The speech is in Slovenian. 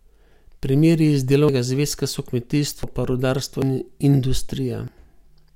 Primeri iz delovnega zvezka so kmetijstvo pa rudarstvo in industrija.